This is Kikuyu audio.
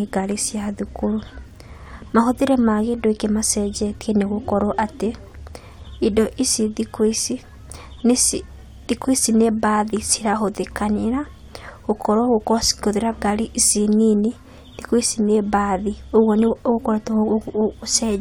ngari cia thukuru. Mahũthĩri ma kĩndũ gĩkĩ macenjetie nĩ gũkorwo atĩ, indo ici thikũ ici nĩ thikũ ici nĩ mbathi cirahũthĩkanĩra gũkorwo gũkorwo cikĩhũthĩra ngari ici nini thikũ ici nĩ mbathi. Ũguo nĩguo gũkoretwo gũcenjetie.